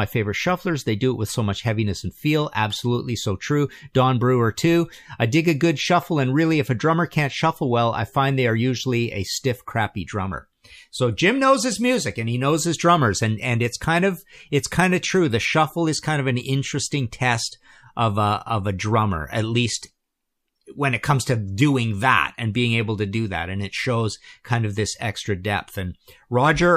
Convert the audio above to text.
my favorite shufflers. They do it with so much heaviness and feel. Absolutely so true. Don Brewer too. I dig a good shuffle, and really, if a drummer can't shuffle well, I find they are usually a stiff, crappy drummer. So Jim knows his music and he knows his drummers and and it's kind of it's kind of true the shuffle is kind of an interesting test of a of a drummer, at least when it comes to doing that and being able to do that. And it shows kind of this extra depth. And Roger